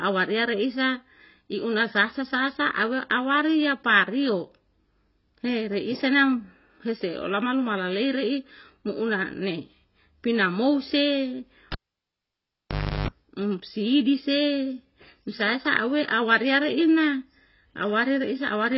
awareya reisa, inasasa sasa, awariya pariyo, ne reisa nam hese olama luma laleire'i mo una ne, pinamou se, um sidi se, musae sa awariya reina, awariya reisa, awariya